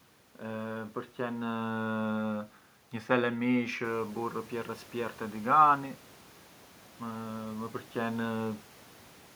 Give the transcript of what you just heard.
përqen burë prier e sprier te digani, më përqen